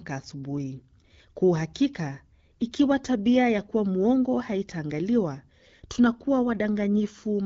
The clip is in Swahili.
asubuhi. Kwa uhakika, ikiwa tabia ya kuwa mwongo haitaangaliwa, tunakuwa wadanganyifu